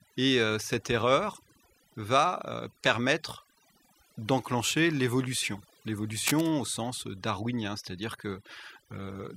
Et cette erreur va permettre d'enclencher l'évolution. L'évolution au sens darwinien, c'est-à-dire que